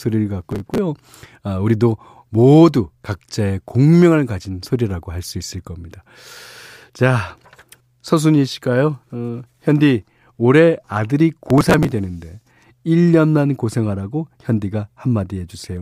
소리를 갖고 있고요. 아, 우리도 모두 각자의 공명을 가진 소리라고 할 수 있을 겁니다. 자, 서순이 씨가요. 어, 현디 올해 아들이 고3이 되는데 1년만 고생하라고 현디가 한마디 해주세요.